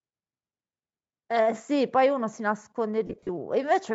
Eh sì, poi uno si nasconde di più. E Invece